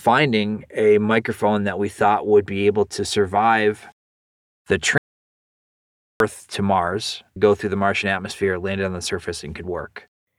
finding a microphone that we thought would be able to survive the transit Earth to Mars, go through the Martian atmosphere, land on the surface, and could work.